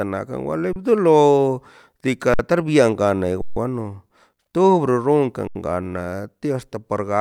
gawan dolo diikaꞌ tarbiangan ne wano tobro ronkan ganna tia hasta par